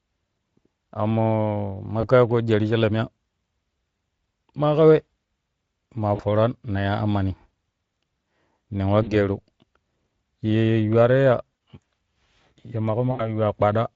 ammo makka jerusalem ya ma ka we ma foraa na iya ammani nen wa geeru yee yuwaro ya ya maƙo maa yuwa kpaada